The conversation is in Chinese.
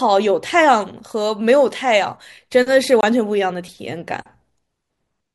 好、有太阳和没有太阳，真的是完全不一样的体验感。